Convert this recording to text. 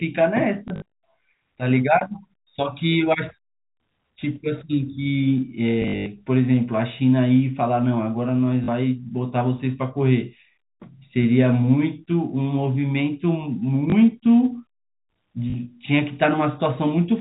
fica nessa, tá ligado? Só que eu acho, tipo assim, que, é, por exemplo, a China aí falar, não, agora nós vai botar vocês para correr. Seria muito, um movimento muito de- tinha que estar numa situação muito